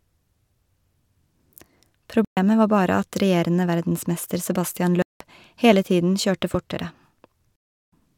Problemet var bare at regjerende verdensmester Sebastian hele tiden kjørte fortere.